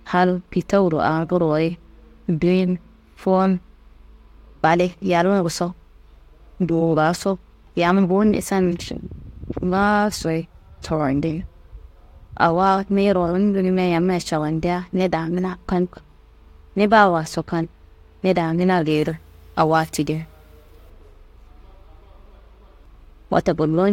Hal kitawuro angu ruwuyi biyi n, fuwu n bali yalnguso, dowungaso, yam ngowun isannaš ngaasoyi cawandin awa niyi ruwunun dunimeaye yammayi cawandiya ni damina kal, ni bawaso kal, ni damina geyiro awo tidin. Wote gullu